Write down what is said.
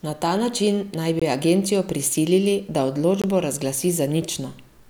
Na ta način naj bi agencijo prisilili, da odločbo razglasi za nično.